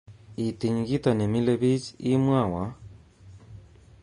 Itiny kito nimile bichi imwowo